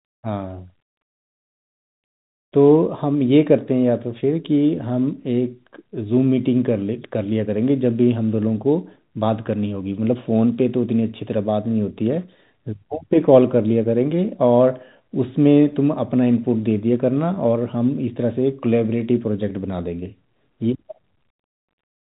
हाँ तो हम ये करते हैं या तो फिर कि हम एक जूम मीटिंग कर ले कर लिया करेंगे जब भी हम दोनों को बात करनी होगी मतलब फ़ोन पे तो उतनी अच्छी तरह बात नहीं होती है जूम पे कॉल कर लिया करेंगे और उसमें तुम अपना इनपुट दे दिया करना और हम इस तरह से एक कोलेबरेटिव प्रोजेक्ट बना देंगे ये